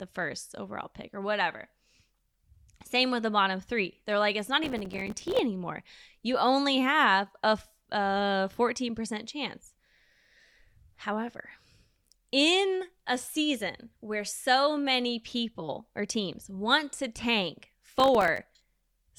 the first overall pick or whatever. Same with the bottom three. They're like, it's not even a guarantee anymore. You only have a, a 14% chance. However, in a season where so many people or teams want to tank for